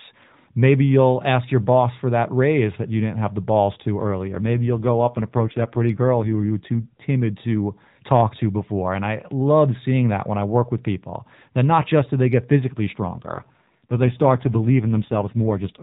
Maybe you'll ask your boss for that raise that you didn't have the balls to earlier. Maybe you'll go up and approach that pretty girl who you were too timid to talk to before. And I love seeing that when I work with people. Then not just do they get physically stronger, but they start to believe in themselves more just